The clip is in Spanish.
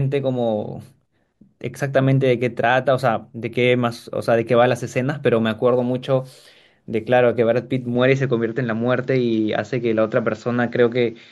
cómo, exactamente de qué trata, o sea, de qué más, o sea, de qué va las escenas, pero me acuerdo mucho de, claro, que Brad Pitt muere y se convierte en la muerte y hace que la otra persona, creo que